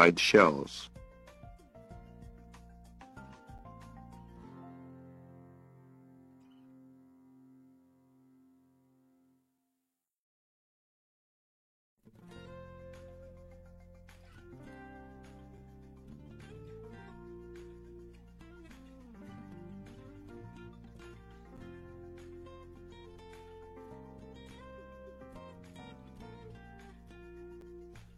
side shells.